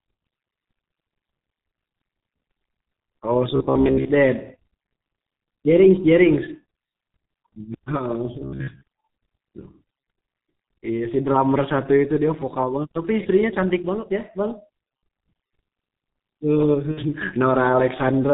Oh, Superman is Dead. Jerings, Jerings. Oh, iya si drummer satu itu dia vokal banget. Tapi istrinya cantik banget ya Bang. Eh, Nora Alexandra